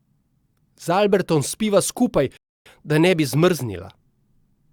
Z Albertom spiva skupaj, da ne bi zmrznila.